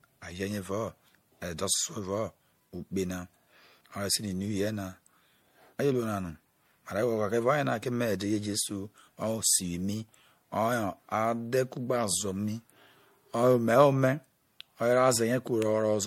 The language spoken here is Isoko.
a yene evao ede sosuo evao ukpena no are se no new year na aje ru onana no are gho gho evao yena keme ede eye jesu oye osiwimai oye ho adhe kugbe azemai oye ho ome ho oye ho adhe kugbeazemai oye ho ome ho ome oye ro aze rei ro